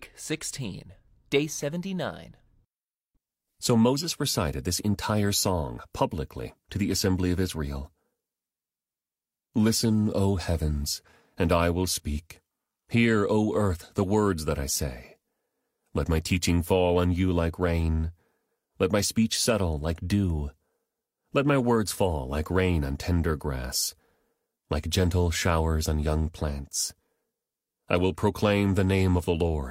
16, day 79. So Moses recited this entire song publicly to the assembly of Israel. Listen, O heavens, and I will speak. Hear, O earth, the words that I say. Let my teaching fall on you like rain. Let my speech settle like dew. Let my words fall like rain on tender grass, like gentle showers on young plants I will proclaim the name of the Lord.